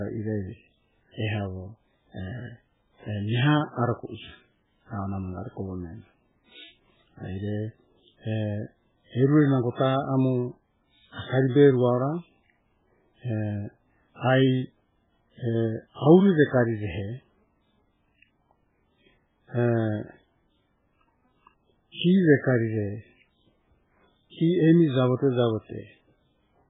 ara ire ehawo err miha ara kuza au namo ari kovu mihena ire err eruri nango ta amo hakari be ruora err ai err auri vekari rehe err kire hekari re ki emi jawo te jawo te